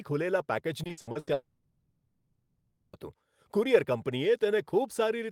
ખુલેલા પેકેજની સમસ્યાનું હતું. કુરિયર કંપનીએ તેને ખૂબ સારી